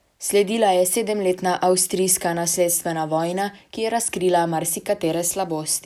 Sledila je sedemletna avstrijska nasledstvena vojna, ki je razkrila marsikatere slabosti.